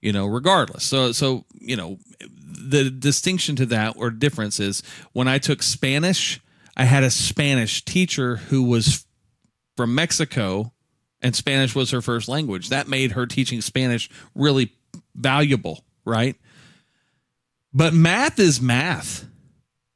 you know regardless so so you know the distinction to that or difference is when i took spanish i had a spanish teacher who was from mexico and spanish was her first language that made her teaching spanish really valuable right but math is math